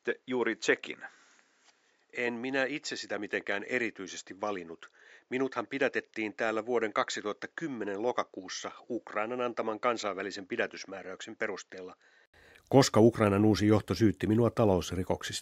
juuri Tsekin? En minä itse sitä mitenkään erityisesti valinnut. Minuthan pidätettiin täällä vuoden 2010 lokakuussa Ukrainan antaman kansainvälisen pidätysmääräyksen perusteella, koska Ukrainan uusi johto syytti minua talousrikoksista.